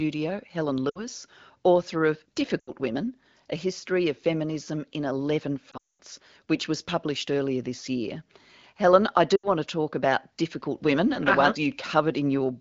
studio Helen Lewis, author of Difficult Women A History of Feminism in 11 Fights, which was published earlier this year. Helen, I do want to talk about difficult women and the uh-huh. you covered in your